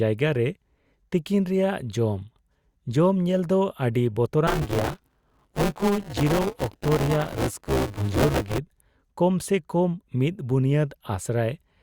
ᱡᱟᱭᱜᱟᱨᱮ ᱛᱤᱠᱤᱱ ᱨᱮᱭᱟᱜ ᱡᱚᱢ ᱡᱚᱢ ᱧᱮᱞᱫᱚ ᱟᱹᱰᱤ ᱵᱚᱛᱚᱨᱟᱱ ᱜᱮᱭᱟ ᱾ ᱩᱱᱠᱚ ᱡᱤᱨᱟᱹᱣ ᱚᱠᱛᱚ ᱨᱮᱭᱟᱜ ᱨᱟᱹᱥᱠᱟᱹ ᱵᱷᱩᱸᱟᱹᱣ ᱞᱟᱹᱜᱤᱫ ᱠᱚᱢ ᱥᱮ ᱠᱚᱢ ᱢᱤᱫ ᱵᱩᱱᱤᱭᱟᱹᱫ ᱟᱥᱨᱟᱭ